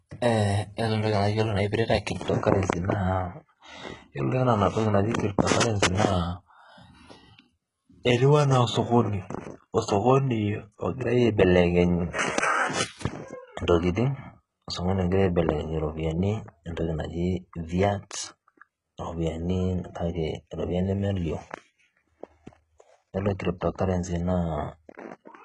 Yiolo entoki nayiolo naipirta ena netieu ena osokoni ogirai aibelekeny ntokitin eropiani entoki naaji vita eropiani nemelio iyiolo